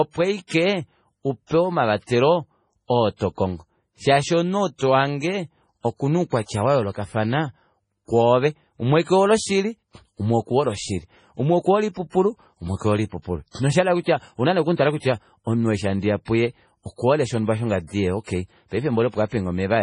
opo aike upewa omavatelo oo tokongo shaashi omunhu oo tohange okuna oukwatya wayoolokafana kwoove umwe kehole oshili umwe okuhole oshili umwe okuhole oipupulu umwe kehole oipupulu noshayela kutya ouna nee okumutala kutya omunhu ou eshi handiya puye okuhole shonumba shongadi iyee okeye paife mboli opo apenge omeva